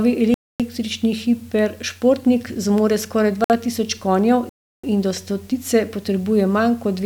električni hiperšportnik zmore skoraj dva tisoč konjev in do stotice potrebuje manj kot